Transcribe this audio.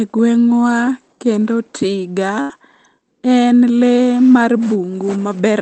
gweng'wa ,kendo tiga en lee mar bungu maber